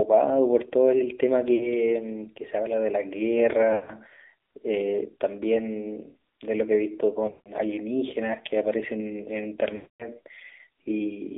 preocupado por todo el tema que, que se habla de la guerra, eh, también de lo que he visto con alienígenas que aparecen en internet y,